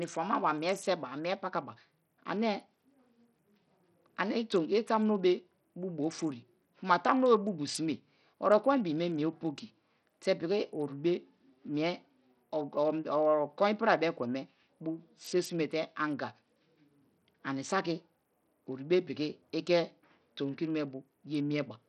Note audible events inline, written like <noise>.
famaba mie se̱ba mie pakaba ane̱ <unintelligible> ane̱ ane i̱to tamunobe̱ bubo ofori, ku̱ma tamunobe bubo sinie, oro e̱kwe̱n bibime̱ mi̱e̱ poki, te̱ piki oribe̱ mie okon ipiribe ekwenme bo sesine te̱ anga, anisaki oribe piki ike̱ tomikirimebo ye̱ mie̱ ba.